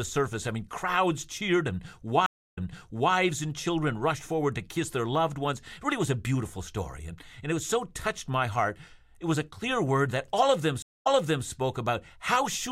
surface, I mean, crowds cheered and wives and children rushed forward to kiss their loved ones. It really was a beautiful story, and, and it was so touched my heart. It was a clear word that all of them spoke about how sure